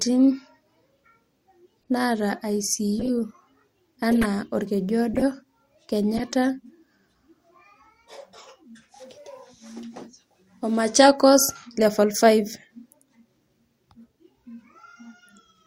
naata icu anaa orkejuado ,kenyatta ,o machakos level five